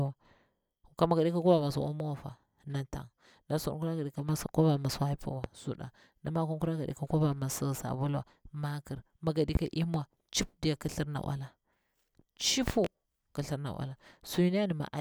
ka migaɗi ka kwaba mas omo wafa na ntan na suɗukura gaɗi ma gaɗi ka kwaba mas hypo wa suɗa na makur kura mi gaɗi ka kwaba mas sabuluwa makir miga ɗi ka imiwa cip diya kithir na owala cipu kithir na owala suyi niyani mi